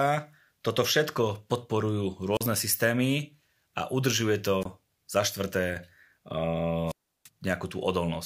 viera. Toto všetko podporujú rôzne systémy a udržuje to za štvrté e, nejakú tú odolnosť,